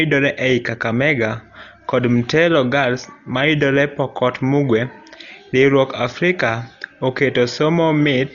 mayudre ei Kakamega kod Mtelo Girls mayudre Pokot Mugwe, riwruok Africa oketo somo mit